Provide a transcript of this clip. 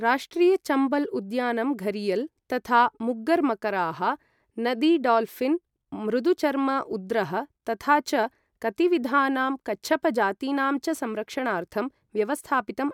राष्ट्रिय चम्बल् उद्यानं घरियल् तथा मुग्गर् मकराः, नदी डाल्ऴिन्, मृदुचर्म उद्रः, तथा च कतिविधानां कच्छपजातीनां च संरक्षणार्थं व्यवस्थापितं